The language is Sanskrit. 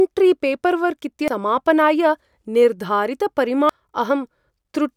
इन्वेन्टरीपेपर्वर्क् इत्यस्य समापनाय निर्धारितपरिमाणं अहं त्रुटिं